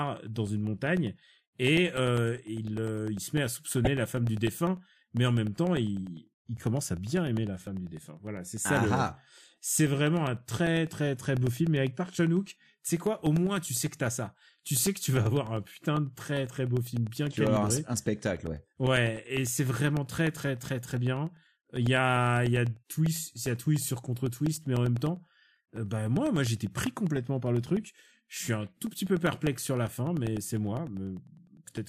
dans une montagne et euh, il, il se met à soupçonner la femme du défunt, mais en même temps, il, il commence à bien aimer la femme du défunt. Voilà, c'est ça. Le... Ah, ah c'est vraiment un très très très beau film. Et avec Park Chan-wook, tu sais quoi, au moins tu sais que t'as ça. Tu sais que tu vas avoir un putain de très très beau film bien tu calibré. Vas avoir un, spectacle, ouais. Ouais, et c'est vraiment très très très très bien. Il y a il y a twist, il y a twist sur contre twist, mais en même temps, euh, bah moi moi j'étais pris complètement par le truc. Je suis un tout petit peu perplexe sur la fin, mais c'est moi peut-être